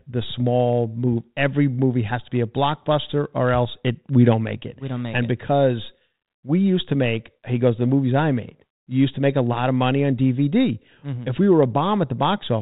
the small move. Every movie has to be a blockbuster, or else it we don't make it. We don't make and it. And because we used to make, he goes, the movies I made. used to make a lot of money on DVD. Mm-hmm. If we were a bomb at the box